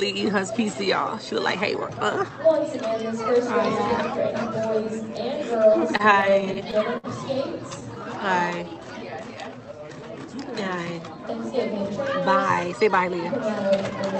eating her PCR. She was like, hey, we're uh. Once again, this first Hi. Hi. Hi. Bye. Say bye, Leah.